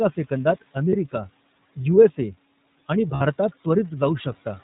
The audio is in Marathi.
सेकंदात अमेरिका, यू.एस.ए. आणि भारतात त्वरित जाऊ शकता.